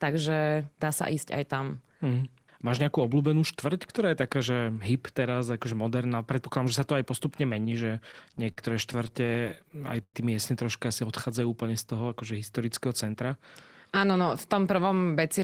Takže dá sa ísť aj tam. Mm. Máš nejakú obľúbenú štvrť, ktorá je taká, že hip teraz, akože moderná? Predpokladám, že sa to aj postupne mení, že niektoré štvrte, aj tí miestni troška asi odchádzajú úplne z toho akože historického centra. Áno, no v tom prvom